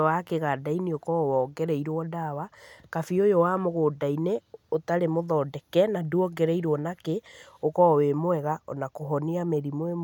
wa kĩganda-inĩ ũkoragwo wongereirũo ndawa. Kabi ũyũ wa mũgũnda-inĩ ũtarĩ mũthondeke na nduongereirũo ona kĩ, ũkoragwo wĩ mwega ona kũhonia mĩrimũ